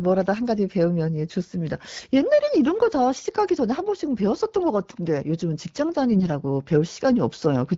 뭐라도 한 가지 배우면 예, 좋습니다. 옛날에는 이런 거 다 시집 가기 전에 한 번씩은 배웠었던 것 같은데 요즘은 직장 다니느라고 배울 시간이 없어요.